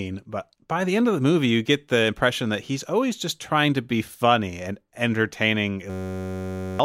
mean, but by the end of the movie, you get the impression that he's always just trying to be funny and entertaining, at himself.